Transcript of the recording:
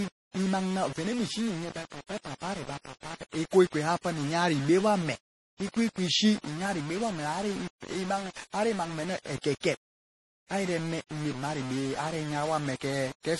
imangha ovennewe ishie nyee, nyee apapa papari be-papari ikwu ikwu happen nyea aribe ebee me ikwu ikwu ishie enyee ari-be imang mmangha nea ekekep, ari mmangha anevi gbaha enya wamsome reah inep ari-ke